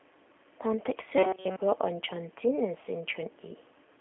Tan Teck Soon Gabriel Oon Chong Jin and Sng Choon Yee